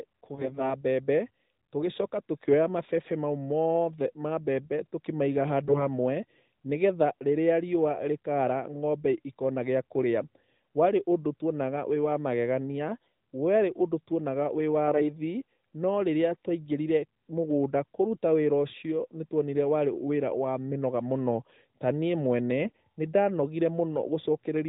kũgetha mbembe tũgĩcoka tũkĩoya mabebe mau mothe ma mbembe tũkĩmaiga handũ hamwe, nĩgetha rĩrĩa riũa rĩkaara ng'ombe ikona gĩa kũrĩa. Warĩ ũndũ tuonaga wĩ wa magegania, warĩ ũndũ tuonaga wĩ wa raithi, no rĩrĩa twaingĩrire mũgũnda kũruta wĩra ũcio nĩ twonire warĩ wĩra wa mĩnoga mũno. Ta niĩ mwene nĩ ndanogire mũno gũcokereria